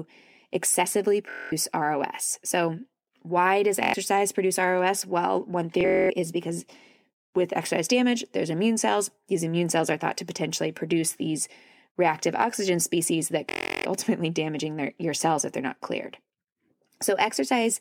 excessively produce ROS. So, why does exercise produce ROS? Well, one theory is because with exercise damage, there's immune cells. These immune cells are thought to potentially produce these reactive oxygen species that ultimately damaging their, your cells if they're not cleared. So, exercise